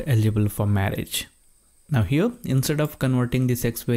eligible for marriage. Now here, instead of converting this x